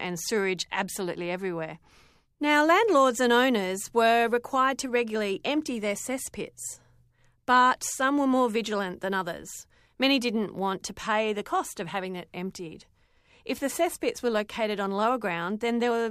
and sewage absolutely everywhere. Now, landlords and owners were required to regularly empty their cesspits, but some were more vigilant than others. Many didn't want to pay the cost of having it emptied. If the cesspits were located on lower ground, then they were